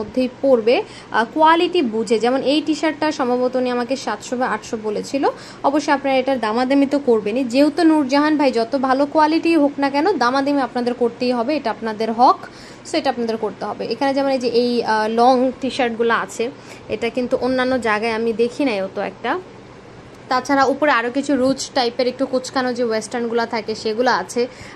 মধ্যেই পড়বে কোয়ালিটি বুঝে যেমন এই টি শার্টটা সম্ভবত উনি আমাকে সাতশো বা আটশো বলেছিল অবশ্যই আপনারা এটার দামাদামি তো করবেনই যেহেতু নূরজাহান ভাই যত ভালো কোয়ালিটি হোক না কেন দামাদামি আপনাদের করতেই হবে এটা আপনাদের হক সো এটা আপনাদের করতে হবে এখানে যেমন এই যে এই লং টি শার্টগুলো আছে এটা কিন্তু অন্যান্য জায়গায় আমি দেখি নাই অত একটা তাছাড়া উপরে আরও কিছু রুচ টাইপের একটু কুচকানো যে ওয়েস্টার্নগুলো থাকে সেগুলো আছে